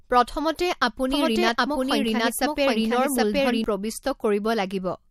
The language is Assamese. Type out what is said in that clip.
প্ৰথমতে, আপুনি ঋণাত্মক সংখ্যা হিচাপে ঋণৰ মূলধন প্ৰবিষ্ট কৰিব লাগিব।